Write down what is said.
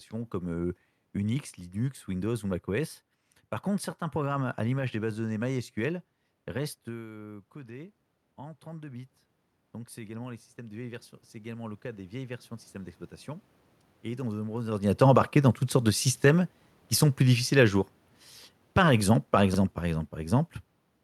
comme euh, Unix, Linux, Windows ou macOS. Par contre, certains programmes, à l'image des bases de données MySQL, restent euh, codés en 32 bits. Donc, c'est également les systèmes de vieilles versions, c'est également le cas des vieilles versions de systèmes d'exploitation et dans de nombreux ordinateurs embarqués dans toutes sortes de systèmes qui sont plus difficiles à jour. Par exemple, par exemple, par exemple, par exemple,